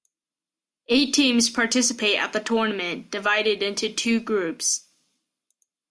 Eight teams participate at the tournament, divided into two groups.